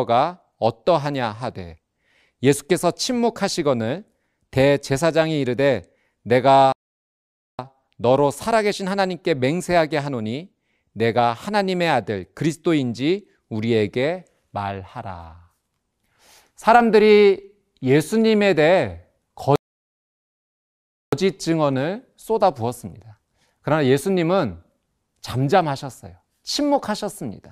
증거가 어떠하냐 하되 예수께서 침묵하시거늘 대제사장이 이르되 내가 너로 살아계신 하나님께 맹세하게 하노니 내가 하나님의 아들 그리스도인지 우리에게 말하라. 사람들이 예수님에 대해 거짓 증언을 쏟아 부었습니다. 그러나 예수님은 잠잠하셨어요. 침묵하셨습니다.